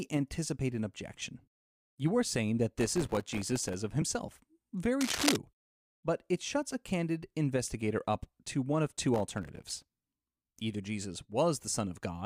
anticipate an objection. You are saying that this is what Jesus says of himself. Very true. But it shuts a candid investigator up to one of two alternatives. Either Jesus was the Son of God,